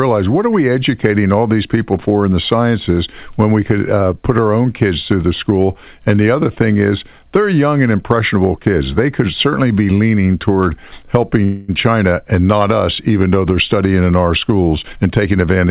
realize what are we educating all these people for in the sciences when we could uh, put our own kids through the school. And the other thing is, they're young and impressionable kids. They could certainly be leaning toward helping China and not us, even though they're studying in our schools and taking advantage